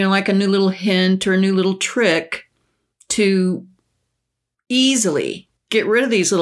know, like a new little hint or a new little trick to easily get rid of these little